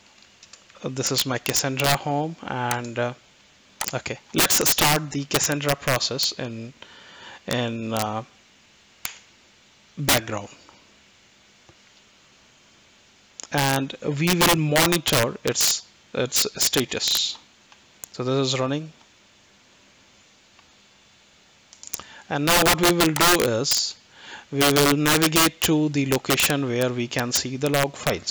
This is my Cassandra home and uh, okay, let's start the Cassandra process in in uh, background and we will monitor its its status so this is running and now what we will do is we will navigate to the location where we can see the log files